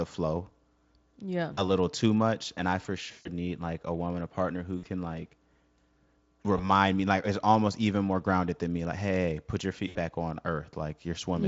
the flow, yeah, little too much, and I for sure need like a woman, a partner who can like remind me like it's almost even more grounded than me like hey put your feet back on earth like you're swimming